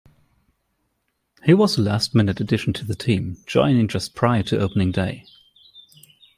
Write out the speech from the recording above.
He was a last-minute addition to the team, joining just prior to opening day.